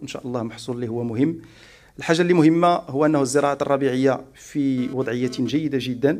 ان شاء الله محصول اللي هو مهم الحاجه اللي مهمه هو انه الزراعه الربيعيه في وضعيه جيده جدا